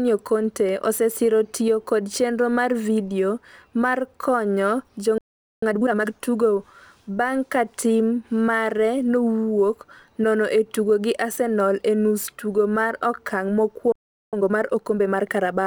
Conte, osesiro tiyo kod chenro mar vidio mar konyo jong'ad bura mag tugo bang' ka tim mare nowuok nono e tugo gi Arsenal e nus tugo mar okang' mokwongo mar okombe mar Carabao